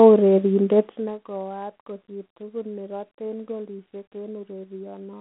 kourerindet negooat kosir tugul neroten golisiek en ureriunoton.